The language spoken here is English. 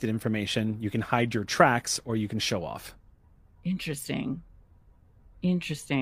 information. You can hide your tracks or you can show off. Interesting. Interesting.